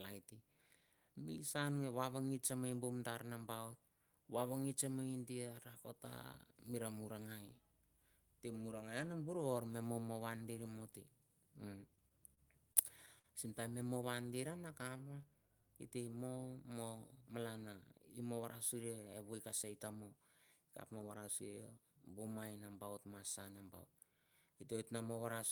talai te vawangutch dia varotar rakota mi muraru nugai momo wendir mote sim time wa mioromioro vendir akap momo malanan mon alevu te kebe masa nambaunt ete mar wasuri